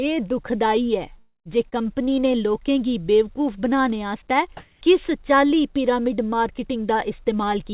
एह् दुखदाई ऐ जे कंपनी ने लोकें गी बेवकूफ बनाने आस्तै किस चाल्ली पिरामिड मार्केटिंग दा इस्तेमाल